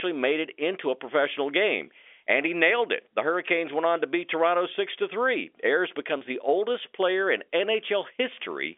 made it into a professional game. And he nailed it. The Hurricanes went on to beat Toronto 6 to 3. Ayres becomes the oldest player in NHL history